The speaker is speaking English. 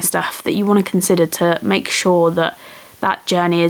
of stuff that you want to consider to make sure that that journey is